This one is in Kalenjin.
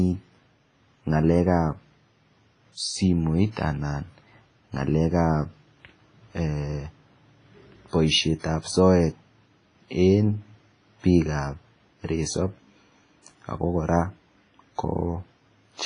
ng'alek ap simoit anan ng'alek ap boishet ap soet eng biik ap resop ako kora ko